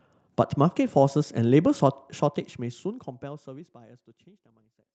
but market forces and labour short shortage may soon compel service buyers to change their mindset